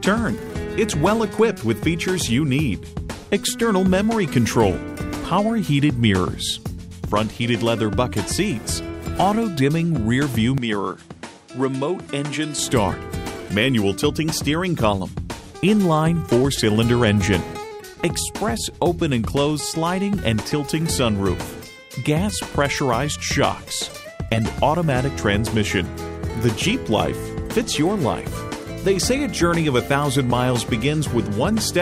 turn. It's well equipped with features you need. External memory control, power heated mirrors, front heated leather bucket seats, auto dimming rear view mirror, remote engine start, manual tilting steering column, inline four cylinder engine, express open and close sliding and tilting sunroof, gas pressurized shocks, and automatic transmission. The Jeep life fits your life. They say a journey of a thousand miles begins with one step.